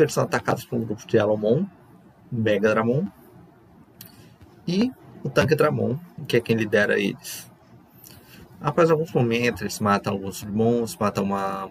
eles são atacados por um grupo de Alomon, Mega Dramon e o Tanque Dramon, que é quem lidera eles. Após alguns momentos, eles matam alguns Digimons, matam uma